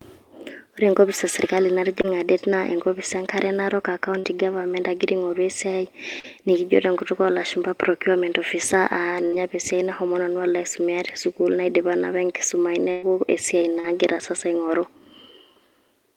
Ore enkopis esirkali natijing'a det, na enkopis enkare Narok e county government agira aing'oru esiai, nikijo tenkutuk olashumpa procurement officer ,ah ninye apa esiai nashomo nanu alo aisumeya tesukuul, naidipa na apa enkisuma ai neeku esiai naa agira sasa aing'oru.